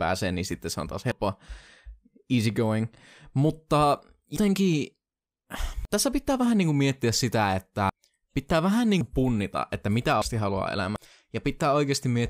pääsee, niin sitten se on taas helppoa. Easy going. Mutta jotenkin tässä pitää vähän niin kuin miettiä sitä, että pitää vähän niin kuin punnita, että mitä oikeasti haluaa elämältä. Ja pitää oikeasti miettiä